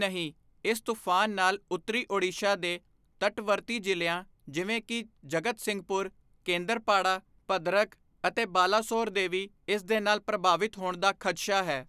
ਨਹੀਂ, ਇਸ ਤੂਫਾਨ ਨਾਲ ਉੱਤਰੀ ਓਡੀਸ਼ਾ ਦੇ ਤਟਵਰਤੀ ਜ਼ਿਲ੍ਹਿਆਂ ਜਿਵੇਂ ਕਿ ਜਗਤਸਿੰਘਪੁਰ, ਕੇਂਦਰਪਾੜਾ, ਭਦਰਕ ਅਤੇ ਬਾਲਾਸੋਰ ਦੇ ਵੀ ਇਸ ਦੇ ਨਾਲ ਪ੍ਰਭਾਵਿਤ ਹੋਣ ਦਾ ਖਦਸ਼ਾ ਹੈ।